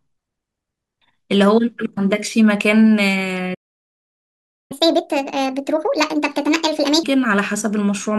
اللي هو انت ما عندكش مكان آه، ثابت آه، بتروحه لا انت بتتنقل في الاماكن على حسب المشروع